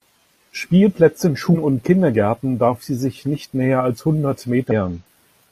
Spielplätzen, Schulen und Kindergärten darf sie sich nicht näher als hundert Meter nähern.